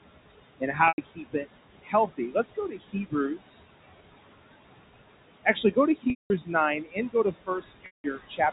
and how keep it healthy. Let's go to Hebrews Actually, go to Hebrews 9 and go to 1 Peter chapter